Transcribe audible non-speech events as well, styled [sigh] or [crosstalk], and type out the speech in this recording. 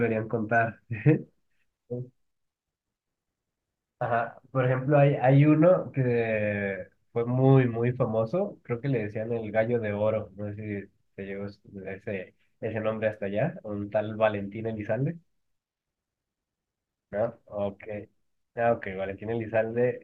deberían contar. [laughs] Ajá. Por ejemplo, hay, hay uno que fue muy, muy famoso. Creo que le decían el gallo de oro. No sé si te llegó ese, ese nombre hasta allá. Un tal Valentín Elizalde. ¿No? Ok. Ah, ok. Valentín Elizalde